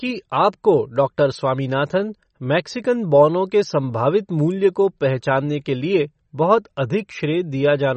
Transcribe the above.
आपको, doctor Swaminathan, Mexican बौनों के संभावित मूल्य को पहचानने के लिए बहुत अधिक श्रेय दिया जाना